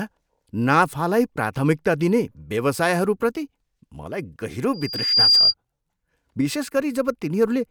नाफालाई प्राथमिकता दिने व्यवसायहरूप्रति मलाई गहिरो वितृष्णा छ, विशेष गरी जब तिनीहरूले